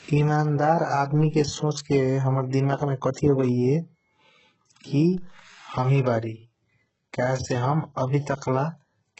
ईमानदार आदमी के सोच के हाम्रा दिमाग मे कथी आबिया की हमही बारी कहेसे हम आवी टाकला